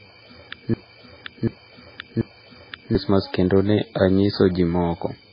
Krismas kendo ne anyiso ji moko."